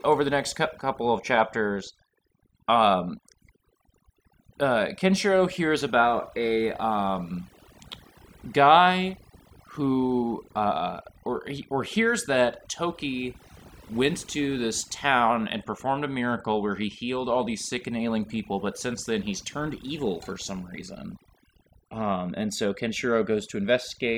over the next couple of chapters, um, uh, Kenshiro hears about a um, guy who uh, or or hears that Toki went to this town and performed a miracle where he healed all these sick and ailing people, but since then he's turned evil for some reason. Um, and so Kenshiro goes to investigate